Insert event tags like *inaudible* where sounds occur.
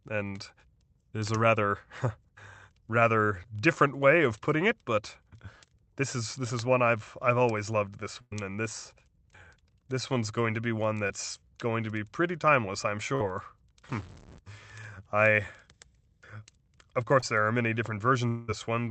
And there's a rather *laughs* rather different way of putting it, but this is this is one I've I've always loved this one and this this one's going to be one that's going to be pretty timeless, I'm sure. I... Of course, there are many different versions this one,